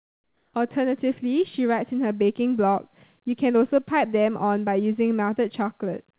alternatively she writes in her baking blog you can also pipe them on by using melted chocolate